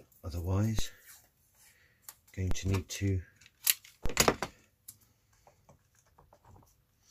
otherwise going to need to